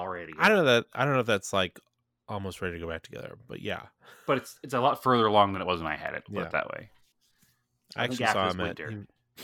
already. I don't know that. I don't know if that's like almost ready to go back together, but yeah. But it's it's a lot further along than it was when I had it. Put yeah. it that way. I, I actually saw him at. He,